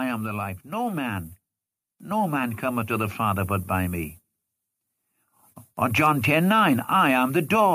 am the life. No man, no man cometh to the Father but by me. Or John ten nine, I am the door.